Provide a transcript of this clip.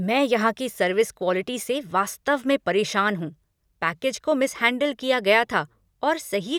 मैं यहाँ की सर्विस क्वॉलिटी से वास्तव में परेशान हूँ। पैकेज को मिसहैंडेल किया गया था, और सही